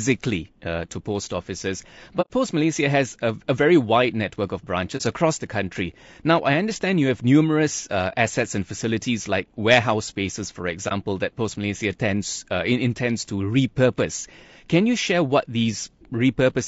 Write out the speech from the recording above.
physically uh, to post offices. But Pos Malaysia has a, a, very wide network of branches across the country. Now, I understand you have numerous uh, assets and facilities like warehouse spaces, for example, that Pos Malaysia tends, uh, intends to repurpose. Can you share what these repurposing